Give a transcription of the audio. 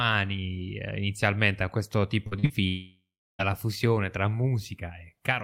romani eh, inizialmente a questo tipo di film, dalla fusione tra musica e